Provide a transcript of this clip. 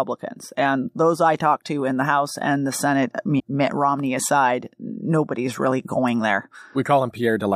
Republicans? And those I talk to in the House and the Senate, I mean, Mitt Romney aside, nobody's really going there. We call him Pierre